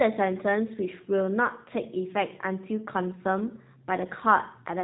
the sentence which will not take effect until confirmed by the court at a